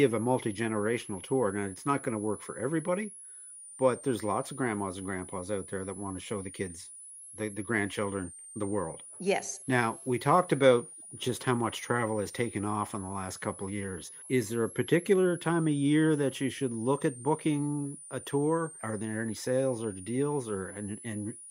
of a multi-generational tour, now it's not going to work for everybody, but there's lots of grandmas and grandpas out there that want to show the kids the, the grandchildren the world yes now we talked about just how much travel has taken off in the last couple years is there a particular time of year that you should look at booking a tour are there any sales or deals or and and